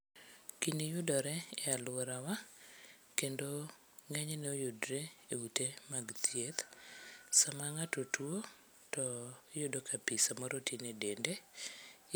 Gini yudore e aluorawa kendo ng'enyne oyudore e ute thieth. Sama ngato tuo to iyudo ka samoro pii samoro tin e dende,